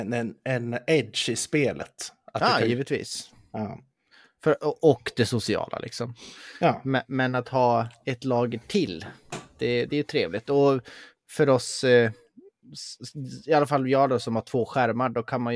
en, en edge i spelet. Att ja, kan... givetvis. Ja. För, och det sociala liksom. Ja. Men, men, att ha ett lag till, det, det är trevligt. Och för oss, eh, i alla fall jag då som har två skärmar, då kan man